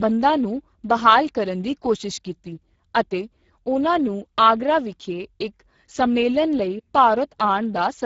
ਸੰਬੰਧਾਂ ਨੂੰ ਬਹਾਲ ਕਰਨ ਦੀ ਕੋਸ਼ਿਸ਼ ਕੀਤੀ ਅਤੇ ਉਨ੍ਹਾਂ ਨੂੰ ਆਗਰਾ ਵਿਖੇ ਇੱਕ ਸੰਮੇਲਨ ਲਈ ਭਾਰਤ ਆਉਣ ਦਾ